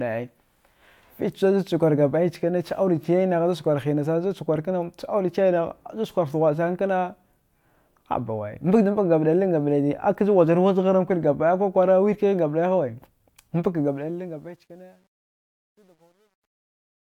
ai ficha-ficha zudchakwar gabaɗai chkane cha aurech yaynagha zutchakwar hinasankna cha aurech yaynagha zucha kwar ftaghuasana kana habawai mbagda mbag gabai liing gabai ai, akaju wajaru waj gharan kwir gabdaya aka kwakwara wirkghigh gabɗai hawe mbakkda gabɗai liling gabɗai chkine zuddakwara da haldaghardga pati